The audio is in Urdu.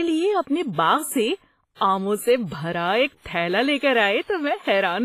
لیے اپنے باغ سے آموں سے بھرا ایک تھیلا لے کر آئے تو میں حیران